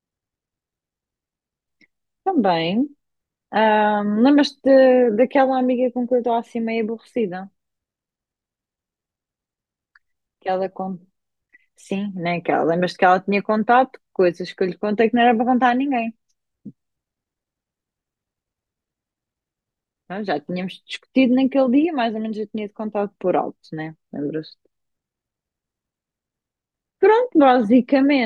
Também. Ahm, lembras-te de- daquela amiga com que eu estou assim meio aborrecida? Que ela con- Sim, né? Que ela... Lembras-te que ela tinha contado coisas que eu lhe contei que não era para contar a ninguém. Nós já tínhamos discutido naquele dia, mais ou menos eu tinha-te contado por alto, né? Lembras-te? Pronto, basicamente.